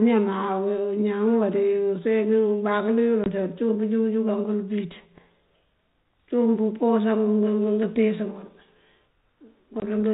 iñaŋ. Maa uñaŋumba dí useni ibakëla imëënţiyun cíiwun pëënjuúnk juúnkan ngël pëëwiţ. Cíiwun pëposan ngëëtíisëngun ngël